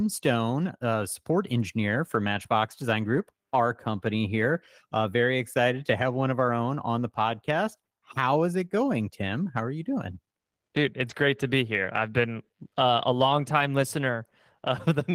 Stone, a support engineer for Matchbox Design Group, our company here. Uh, very excited to have one of our own on the podcast. How is it going, Tim? How are you doing? Dude, it's great to be here. I've been uh, a long time listener of the